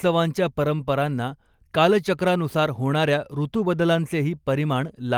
सणउत्सवांच्या परंपरांना कालचक्रानुसार होणाऱ्या ऋतुबदलांचेही परिमाण